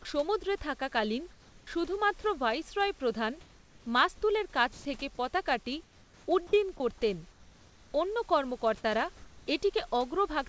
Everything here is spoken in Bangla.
সমুদ্রে থাকাকালীন শুধুমাত্র ভাইসরয় প্রধান মাস্তুলের কাছ থেকে পতাকাটি উড্ডীন করতেন, অন্য কর্মকর্তারা এটিকে অগ্রভাগ